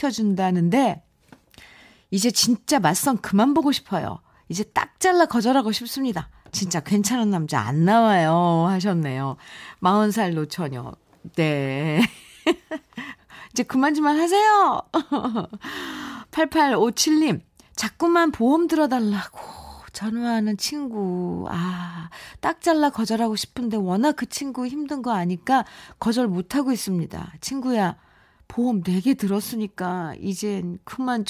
소개시켜준다는데, 이제 진짜 맞선 그만 보고 싶어요. 이제 딱 잘라 거절하고 싶습니다. 진짜 괜찮은 남자 안 나와요. 하셨네요. 40살 노처녀. 네. 이제 그만 좀만 하세요. 8857님, 자꾸만 보험 들어달라고. 전화하는 친구, 아, 딱 잘라 거절하고 싶은데 워낙 그 친구 힘든 거 아니까 거절 못하고 있습니다. 친구야, 보험 4개 들었으니까 이젠 그만